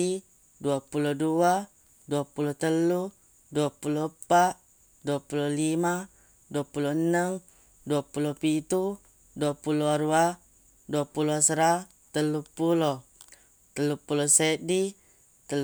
duappulo dua duappulo tellu duappulo eppa duappulo lima duappulo enneng duappulo pitu duappulo aruwa duappulo asera telluppulo telluppulo seddi